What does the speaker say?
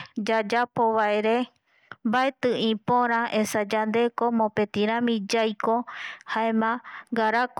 yayapovaere mbaeti ipora esa yandeko mopetirami yaiko jaema ngaraako